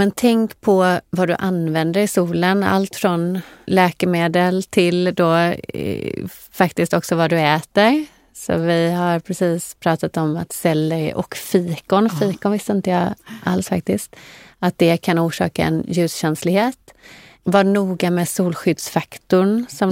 men tänk på vad du använder i solen. Allt från läkemedel till då eh, faktiskt också vad du äter. Så vi har precis pratat om att celler och fikon, ja. fikon visste inte jag alls faktiskt, att det kan orsaka en ljuskänslighet. Var noga med solskyddsfaktorn som